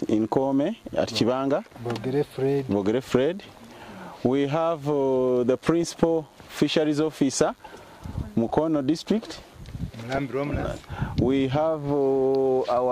in Kome at mm. Chibanga, Bogere Fred. Bogere Fred. We have uh, the principal fisheries officer, Mukono district. We have uh,